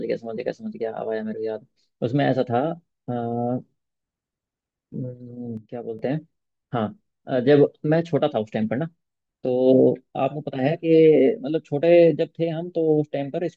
गया समझ गया समझ गया अब आया मेरे को याद उसमें ऐसा था अ, हम्म, क्या बोलते हैं हाँ अ, जब मैं छोटा था उस टाइम पर ना तो आपको पता है कि मतलब छोटे जब थे हम तो उस टाइम पर